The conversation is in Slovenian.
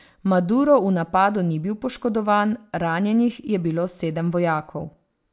Maduro v napadu ni bil poškodovan, ranjenih je bilo sedem vojakov.